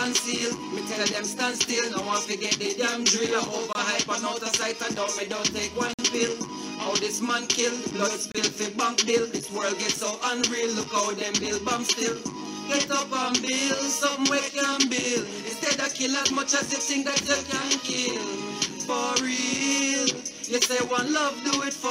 conceal, me tell them stand still. No to forget the damn drill. I hype and out of sight and don't me don't take one pill. How this man kill, blood spill for bank bill. This world gets so unreal. Look how them build bomb still. Get up and build something we can build. Instead of kill as much as you think that you can kill. For real, you say one love, do it for